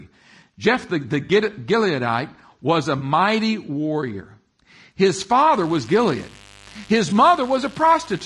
Jephthah the Gileadite was a mighty warrior. His father was Gilead. His mother was a prostitute.